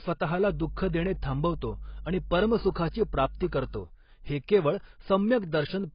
स्वतःला दुःख देणे थांबवतो आणि परम सुखाची प्राप्ती करतो, हे केवळ सम्यक दर्शन